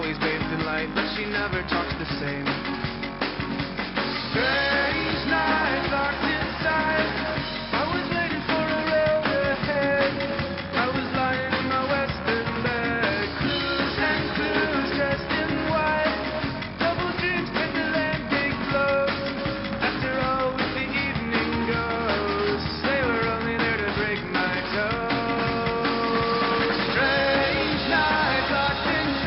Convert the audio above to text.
always bathed in light But she never talks the same